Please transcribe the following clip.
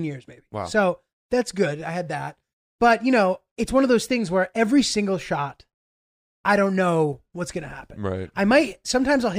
years, maybe. Wow. So that's good. I had that, but you know, it's one of those things where every single shot, I don't know what's gonna happen. Right. I might sometimes I'll hit